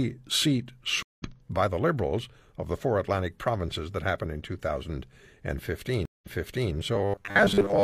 seat sweep by the Liberals of the four Atlantic provinces that happened in 2000 and 15. So as it all